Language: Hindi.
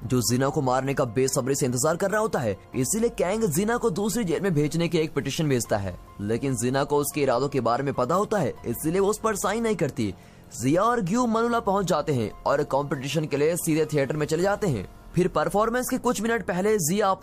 जो जीना को मारने का बेसब्री से इंतजार कर रहा होता है इसीलिए कैंग जीना को दूसरी जेल में भेजने के एक पिटिशन भेजता है लेकिन जीना को उसके इरादों के बारे में पता होता है इसीलिए वो उस पर साइन नहीं करती जिया और ग्यू मनुला पहुंच जाते हैं और कॉम्पिटिशन के लिए सीधे थिएटर में चले जाते हैं फिर परफॉर्मेंस के कुछ मिनट पहले जिया अपने